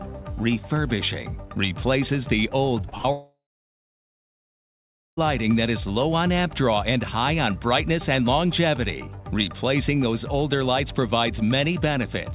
Refurbishing replaces the old power lighting that is low on amp draw and high on brightness and longevity. Replacing those older lights provides many benefits.